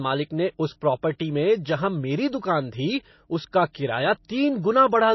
मालिक ने उस प्रॉपर्टी में जहाँ मेरी दुकान थी, उस का किराया तीन गुना बढ़ा